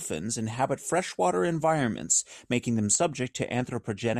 dolphins inhabit freshwater environments making them subject to anthropogenic